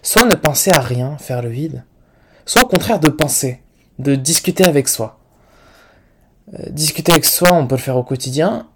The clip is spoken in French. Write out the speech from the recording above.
soit ne penser à rien, faire le vide, soit au contraire de penser, de discuter avec soi. Euh, discuter avec soi, on peut le faire au quotidien,